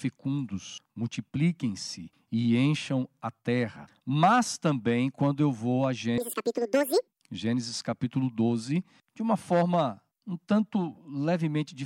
fecundos, multipliquem-se e encham a terra. Mas também, quando eu vou a Gênesis capítulo 12, Gênesis capítulo 12, de uma forma um tanto levemente